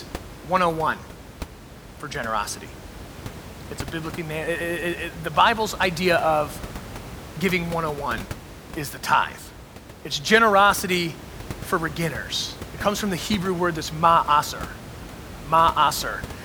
101 for generosity. It's a biblically man. It, it, it, the Bible's idea of giving 101 is the tithe. It's generosity for beginners. It comes from the Hebrew word that's ma'aser, ma'aser,